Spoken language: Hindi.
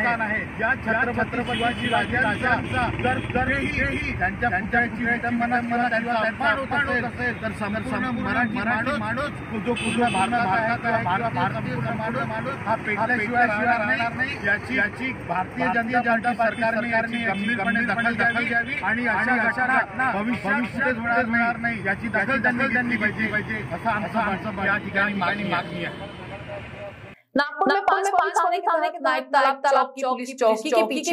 आहे या छत्रपती शिवाजी राजांचा जर कुठेही त्यांच्या पुतळ्याची विटंबना किंवा त्यांचा अपमान होत असेल तर संपूर्ण मराठी माणूस जो पूर्ण भारतात आहे किंवा भारतीय संपूर्ण माणूस हा पेटल्याशिवाय राहणार नाही याची भारतीय जनता पार्टी सरकारने याची गंभीरपणे दखल घ्यावी आणि अशा घटना भविष्यात कुठेच होणार नाही याची दखल त्यांनी घेतली पाहिजे असं आमचं पण या ठिकाणी मागणी आहे नागपुर में पांच थाने के तहत नाइट तालाब चौक की पुलिस चौकी के